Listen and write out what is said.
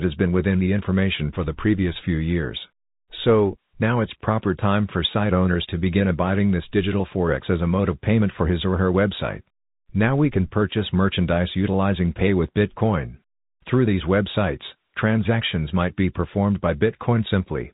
has been within the information for the previous few years. So, now it's proper time for site owners to begin abiding this digital forex as a mode of payment for his or her website. Now we can purchase merchandise utilizing pay with Bitcoin. Through these websites, transactions might be performed by Bitcoin simply.